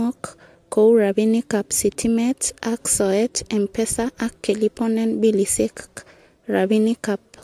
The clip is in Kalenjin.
kou rabinik ab sitimet ak soet ,mpesa ak keliponen bilisiek rabinikab